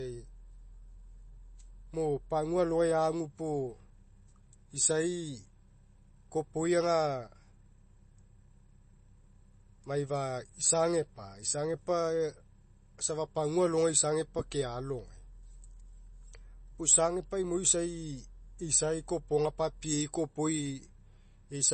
mo pagua alogai agu puo isai kopoi aga maifa isagepa isagepa safa pagua alogai isagepa ealogai. Puo isagepa imoi isai eisai kopoga papiei kopoi eisai